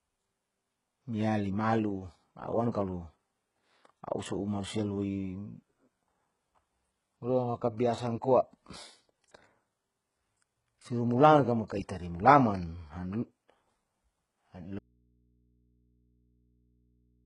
miali malu a'u wan kalo a'u su'u malusia loi bisang koa, siru mulang makaita re mulaman hanloti